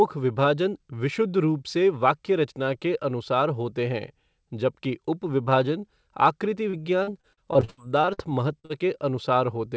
विभाजन विशुद्ध रूप से वाक्य रचना के अनुसार होते हैं, जबकि उप विभाजन आकृति विज्ञान और शब्दार्थ महत्व के अनुसार होते